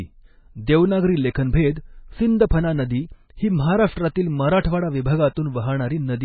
देवनागरी लेखनभेद सिंदफना नदी ही महाराष्ट्रातील मराठवाडा विभागातून वाहणारी नदी